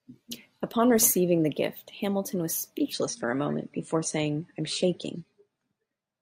Upon receiving the gift, Hamilton was speechless for a moment, before saying I'm shaking.